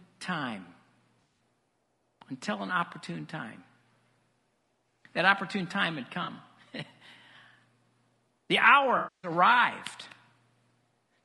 time. Until an opportune time. That opportune time had come. the hour arrived